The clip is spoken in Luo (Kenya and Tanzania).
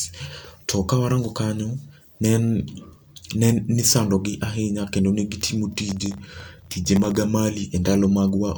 to ka warango kanyo ne ni isando gi ahinya kendo gi timo tije, tije mag amali e ndalo mag